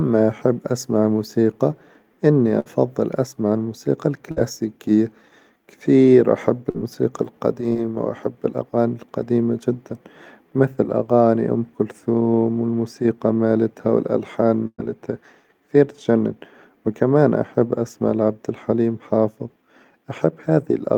لما أحب أسمع موسيقى إني أفظل أسمع الموسيقى الكلاسيكية، كثير أحب الموسيقى القديمة وأحب الأغاني القديمة جدا مثل أغاني أم كلثوم والموسيقى مالتها والألحان مالتها، كثير تجنن، وكمان أحب أسمع العبد الحليم حافظ أحب هذي